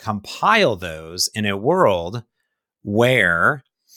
compile those in a world where